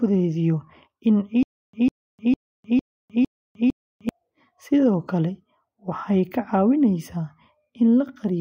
fududeeyo in ciiddu sidoo kale waxay ka caawisaa in la qariyo